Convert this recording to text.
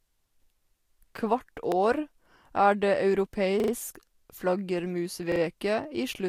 Kvart år er det europeisk flaggermusveke i